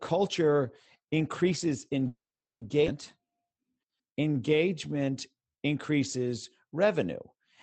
culture increases engagement, engagement increases revenue